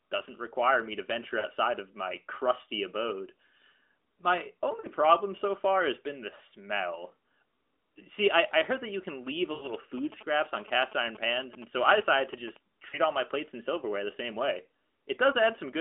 doesn't require me to venture outside of my crusty abode. My only problem so far has been the smell. See, I, I heard that you can leave a little food scraps on cast iron pans, and so I decided to just treat all my plates and silverware the same way. It does add some good